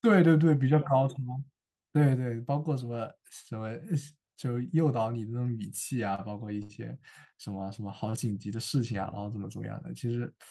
对对对，比较高超，对对，包括什么什么，就诱导你的那种语气啊，包括一些什么什么好紧急的事情啊，然后怎么怎么样的，其实，